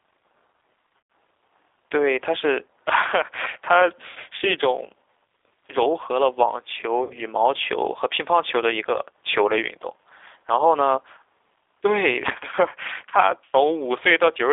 对，它是它是一种糅合了网球、羽毛球和乒乓球的一个球类运动。然后呢，对，它从五岁到九